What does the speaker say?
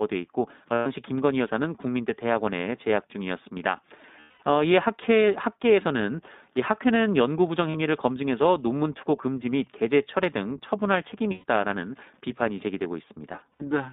돼 있고 어, 당시 김건희 여사는 국민대 대학원에 재학 중이었습니다. 어, 이 학회, 학계에서는 이 학회는 연구 부정 행위를 검증해서 논문 투고 금지 및 게재 철회 등 처분할 책임이 있다라는 비판이 제기되고 있습니다. 네.